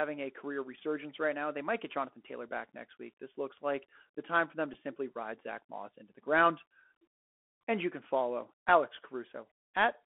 having a career resurgence right now. They might get Jonathan Taylor back next week. This looks like the time for them to simply ride Zach Moss into the ground. And you can follow Alex Caruso at